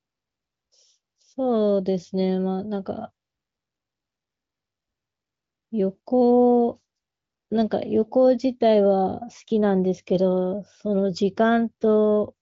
そうですね。まあ、なんか、旅行、なんか旅行自体は好きなんですけど、その時間と、